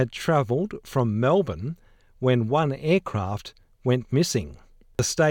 travelled from Melbourne when one aircraft went missing. The State